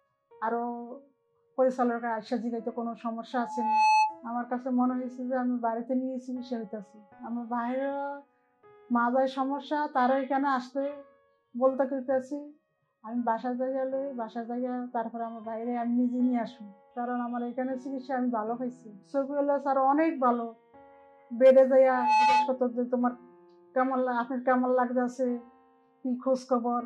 আরও পরিচালকরা আসে জিগাইতে কোনো সমস্যা আসেনি আমার কাছে মনে হয়েছে যে আমি বাড়িতে নিয়ে চিকিৎসা হইতেছি আমার ভাইয়ের যায় সমস্যা তারা এখানে আসতে বলতে করতেছি আমি বাসা জায়গা লই বাসা জায়গা তারপরে আমার বাইরে আমি নিজে নিয়ে আসবো কারণ আমার এখানে চিকিৎসা আমি ভালো হয়েছি সফিউল্লাহ স্যার অনেক ভালো বেডে যাইয়া জিজ্ঞাসা করতো যে তোমার কেমন আপনার কেমন লাগতেছে কি খোঁজখবর